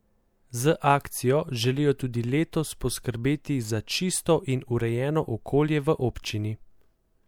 Z akcijo želijo tudi letos poskrbeti za čisto in urejeno okolje v občini.